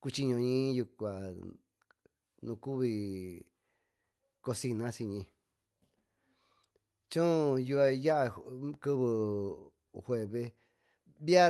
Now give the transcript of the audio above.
cocina choo yaa keve jueve, vierne